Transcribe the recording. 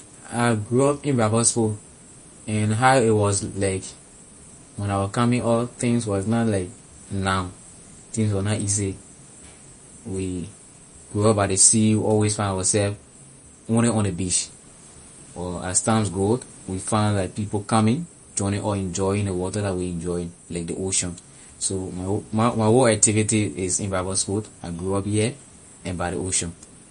I grew up in robertsport and how it was like when I was coming up things was not like now things was not easy we grew up by the sea we always find ourself only on the beach but as time go we find like people coming joining us enjoy the water that we enjoying like the ocean so my whole activity is in robertsport I grew up here and by the ocean.